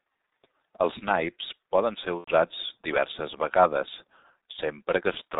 Els naips poden ser usats diverses vegades, sempre que es